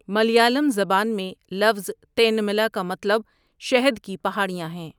ملیالم زبان میں لفظ 'تینملا' کا مطلب 'شہد کی پہاڑیاں'ہے۔